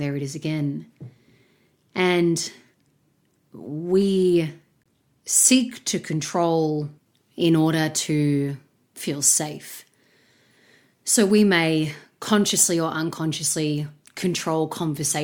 there it is again. And we seek to control in order to feel safe. So we may consciously or unconsciously control